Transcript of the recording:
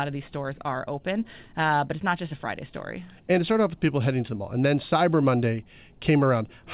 of these stores are open. Uh, but it's not just a Friday story. And it started off with people heading to the mall, and then Cyber Monday came around.